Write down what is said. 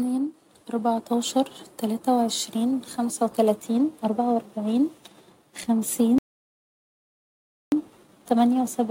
اتنين اربعتاشر تلاتة و عشرين خمسة و تلاتين اربعة و أربعين خمسين تمانية و